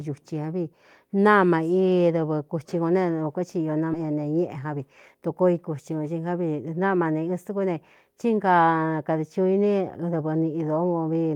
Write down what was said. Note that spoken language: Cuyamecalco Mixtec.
ñuchi an vi náma íi dɨvɨ kuthi ko ne kué tsi io nama ña ne ñéꞌe já vi tokoo i kuthi ñōn ɨjá vid náma neꞌɨn stɨkú ne tsínka kadē tiun ñu ne dɨvɨ niꞌi dóó nkon vi